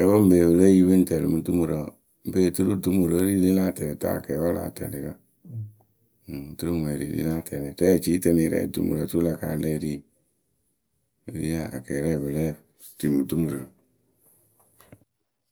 we ŋpe pɨ lée yi pɨ ŋ tɛlɩ mǝj dumurǝ wǝ ŋpee oturu dumurǝ we rili láa tɛlɩ taa akɛɛpǝ láa tɛlɩ rɨ dumurǝ rili láa tɛlɩ rɛ eciitǝnǝyǝ rɛ dumurǝ oturu la ka yaa lée ri yǝ wǝ ri akɛɛrɛɛpǝ lée ri te mǝ dumurǝ.